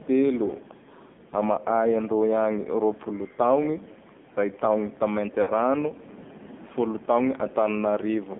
telo: ama ay Androy agny ropolo taogne, ray taogne ta Maintirano, folo taogne Antananarivo.